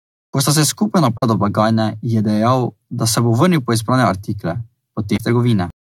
Ko sta se skupaj napotila do blagajne, ji je dejal, da se bo vrnil po izbrane artikle, potem iz trgovine.